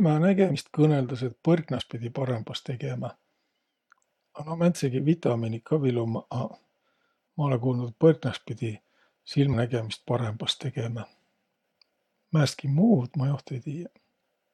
Silmänägemist kõnõldas, et põrknas pidi parõmbas tegemä. A no määntsegiq vitamiiniq ka viil ummaq, a ma olõ kuuldnuq, et põrknas pidi silmänägemist parõmbas tegemä. Määnestki muud ma joht ei tiiäq.